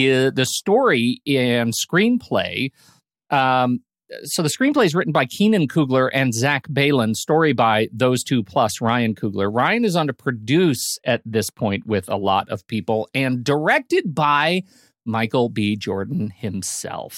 is the story and screenplay um, so the screenplay is written by Keenan Coogler and Zach Baylin, story by those two plus Ryan Coogler. Ryan is on to produce at this point with a lot of people and directed by Michael B. Jordan himself.